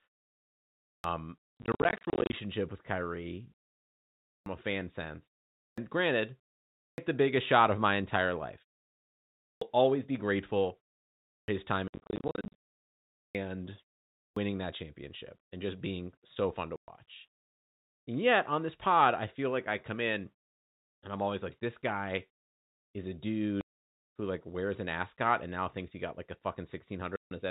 um, direct relationship with Kyrie from a fan sense, and granted, hit the biggest shot of my entire life. Will always be grateful for his time in Cleveland and winning that championship and just being so fun to watch. And yet on this pod, I feel like I come in and I'm always like, this guy is a dude who like wears an ascot and now thinks he got like a fucking 1600 his